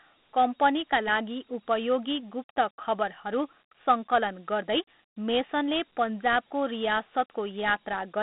कम्पनीका लागि उपयोगी गुप्तखबरहरू सङ्कलन गर्दै, मेसनले पन्जाबको रियासतको यात्रा